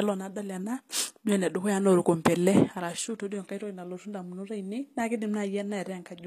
ena naa todua entoki edukuya naa okombe ele ashuu itodua enkae toki nalotu indamunot aainei naa keidim naaji ena ataa enkaji